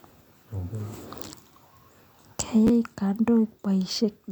Koyai kandoik poisyet